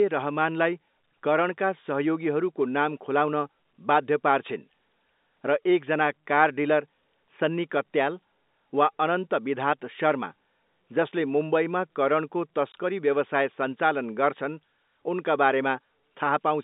रहमानलाई करणका सहयोगीहरूको नाम खुलाउन बाध्य पार्छिन् र एकजना कार डिलर सन्नी कत्याल वा अनन्त विधात शर्मा, जसले मुम्बईमा करणको तस्करी व्यवसाय सञ्चालन गर्छन्, उनका बारेमा थाहा